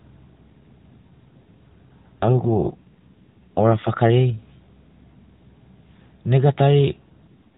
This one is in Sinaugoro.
Au gegu ora fakariai nega tari